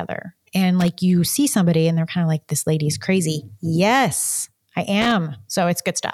together. And like you see somebody and they're kind of like, this lady's crazy. Yes, I am. So it's good stuff.